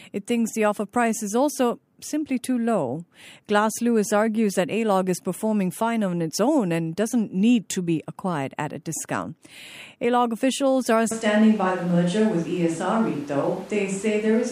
It thinks the offer price is also simply too low. Glass Lewis argues that ALOG is performing fine on its own and doesn't need to be acquired at a discount. ALOG officials are standing by the merger with ESR REIT, though. They say there is